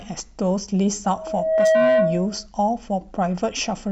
as those leased out for personal use or for private chauffeuring